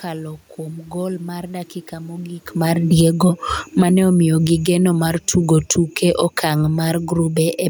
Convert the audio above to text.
kokalo kuom gol mar dakika mogik mar Diego mane omiyogi geno mar tugo tuke okang' mar grube e